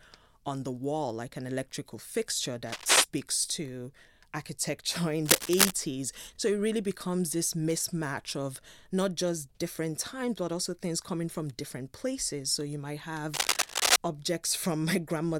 on the wall like an electrical fixture that speaks to architecture in the 80s. So it really becomes this mismatch of not just different times, but also things coming from different places. So you might have objects from my grandmother's